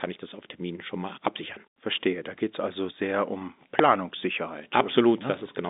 kann ich das auf Termin schon mal absichern. Verstehe. Da geht es also sehr um Planungssicherheit. Absolut. Ne? Das ist genau